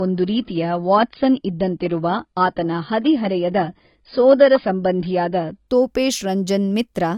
ಒಂದು ರೀತಿಯ ವಾಟ್ಸನ್ ಇದ್ದಂತಿರುವ ಆತನ ಹದಿಹರೆಯದ ಸೋದರಸಂಬಂಧಿಯಾದ ತೋಪೇಶ್ ರಂಜನ್ ಮಿತ್ರ